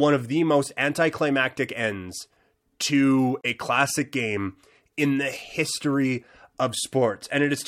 one of the most anticlimactic ends to a classic game in the history of sports. And it is